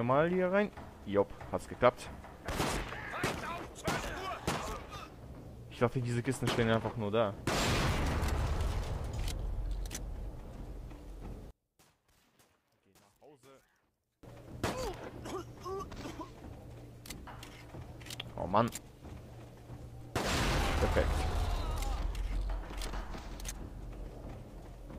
mal hier rein. Jopp, hat's geklappt. Ich hoffe, diese Kisten stehen einfach nur da. Geh nach Hause. Oh Mann. Perfekt.